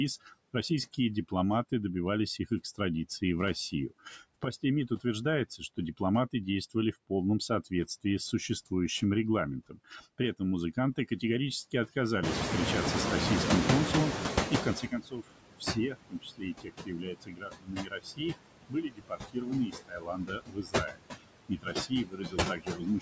виз российские дипломаты добивались их экстрадиции в Россию. В посте МИД утверждается, что дипломаты действовали в полном соответствии с существующим регламентом. При этом музыканты категорически отказались встречаться с российским консулом, и в конце концов все, в том числе и те, кто является гражданами России, были депортированы из Таиланда в Израиль. МИД России выразил также